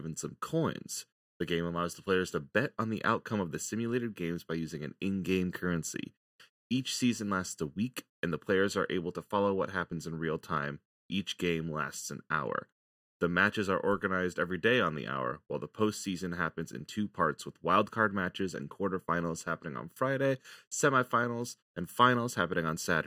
given some coins. The game allows the players to bet on the outcome of the simulated games by using an in-game currency, each season lasts a week, and the players are able to follow what happens in real time. Each game lasts an hour. The matches are organized every day on the hour, while the postseason happens in two parts with wildcard matches and quarterfinals happening on Friday, semifinals, and finals happening on Saturday.